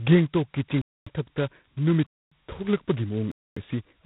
ꯒꯦꯡꯇꯣꯛꯀꯤ ꯆꯤꯡꯊꯛꯇ ꯅꯨꯃꯤꯠ ꯊꯣꯛꯂꯛꯄꯒꯤ ꯃꯋꯣꯡ ꯑꯁꯤ